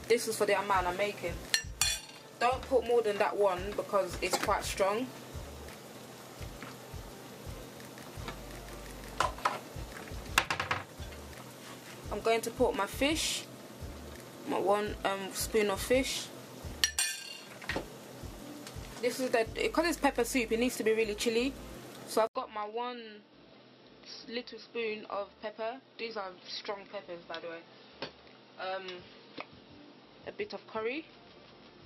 this is for the amount I'm making don't put more than that one because it's quite strong I'm going to put my fish my one um, spoon of fish this is the because it's pepper soup it needs to be really chilly so I've got my one little spoon of pepper these are strong peppers by the way um, a bit of curry